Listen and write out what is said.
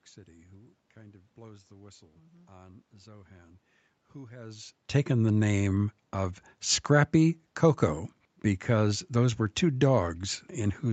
City who kind of blows the whistle mm-hmm. on Zohan, who has taken the name of Scrappy Coco because those were two dogs in whose